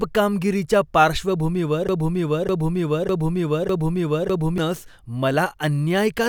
कामगिरीच्या पार्श्वभूमीवर बोनस मला अन्यायकारक